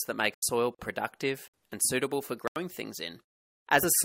that make soil productive and suitable for growing things in. As a